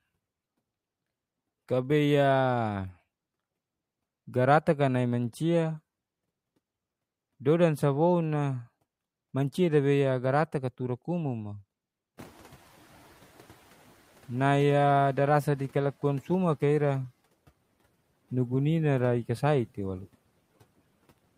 kabei a garatak a nai mancia dodan sa woun a mancia dawei garatak a tura kumu mo. nai a darasa di kalakuan sumak a ira nugu nini a kasai tei waluk